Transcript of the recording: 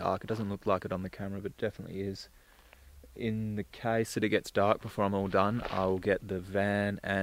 dark. It doesn't look like it on the camera, but definitely is in the case that it gets dark before I'm all done, I'll get the van